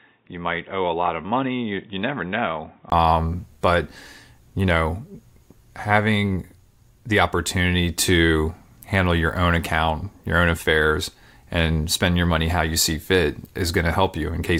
You might owe a lot of money. You you never know. Um, but you know, having the opportunity to handle your own account, your own affairs, and spend your money how you see fit is going to help you in case